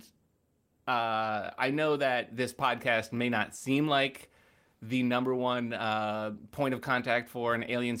uh, I know that this podcast may not seem like the number one uh, point of contact for an alien